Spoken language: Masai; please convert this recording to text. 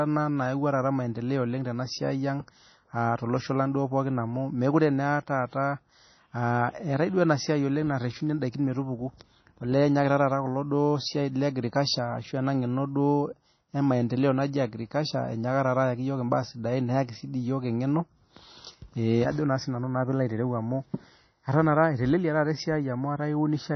nayawua maendeleo tolosho lang amu mekute taata eetae nareshuni endaa meo neaku inyaka enasia e agriculture ashu enangeno ayaki mbaa sidai neyaki yiol emgeno amu etelelia esiai amu iun ake